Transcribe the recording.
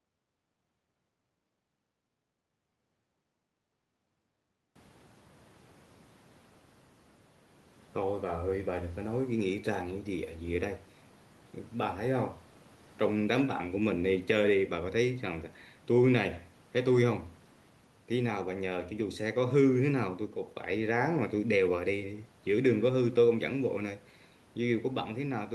Thôi bà ơi, bà đừng có nói cái nghĩa trang như gì ở gì ở đây. Bà thấy không? Trong đám bạn của mình đi chơi đi, bà có thấy rằng là tôi này, thấy tôi không? Khi nào bà nhờ cho dù xe có hư thế nào tôi cũng phải ráng mà tôi đèo bà đi. Giữa đường có hư tôi cũng dẫn bộ này. Dù có bận thế nào tôi